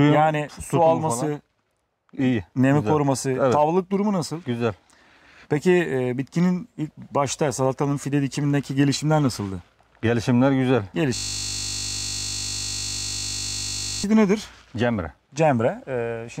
yani su alması, falan. iyi. Nemi güzel. koruması, evet. tavlık durumu nasıl? Güzel. Peki e, bitkinin ilk başta salatanın fide dikimindeki gelişimler nasıldı? Gelişimler güzel. Gelişim çeşidi nedir? Cemre. Cemre. Ee,